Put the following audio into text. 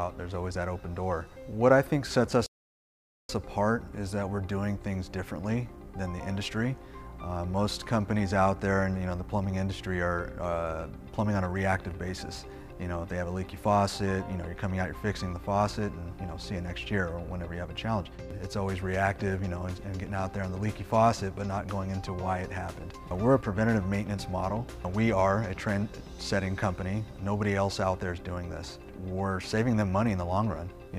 there's always that open door. What I think sets us apart is that we're doing things differently than the industry. Uh, most companies out there in you know, the plumbing industry are uh, plumbing on a reactive basis. You know, if they have a leaky faucet, you know, you're coming out, you're fixing the faucet and, you know, see you next year or whenever you have a challenge. It's always reactive, you know, and, and getting out there on the leaky faucet, but not going into why it happened. Uh, we're a preventative maintenance model. Uh, we are a trend setting company. Nobody else out there is doing this. We're saving them money in the long run, you